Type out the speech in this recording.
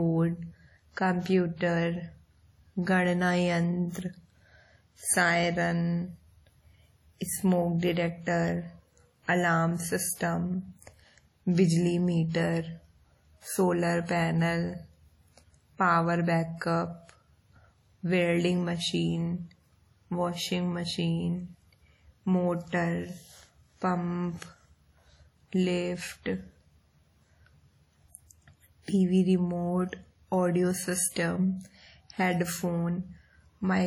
Board, computer, गणनायंत्र, siren, smoke detector, alarm system, बिजली meter, solar panel, power backup, welding machine, washing machine. Motor pump, lift, TV remote, audio system, headphone,